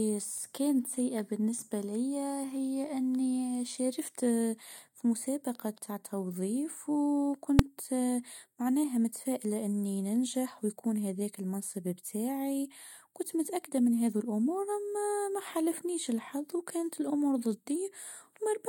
كانت سيئه بالنسبه ليا هي إني شارفت في مسابقه تع توظيف ، وكنت معناها متفائله إني ننجح ويكون هذاك المنصب بتاعي كنت متاكده من هذه الامور ما حلفنيش الحظ وكانت الامور ضدي وما